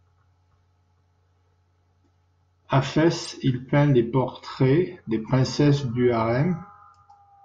À Fès, il peint les portraits des princesses du Harem.